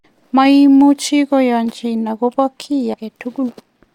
maimuch koyanchikei akobo kiy agetugul